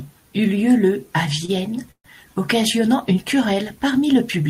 eut lieu le à Vienne, occasionnant une querelle parmi le